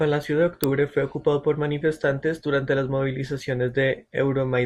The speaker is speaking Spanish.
Palacio de Octubre fue ocupado por manifestantes durante las movilizaciones de Euromaidán.